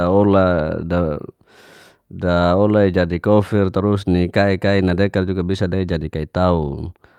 daola da daola i jadi kofir tarus ni kai kai nadekar juga bisa dawei jadi kai taun.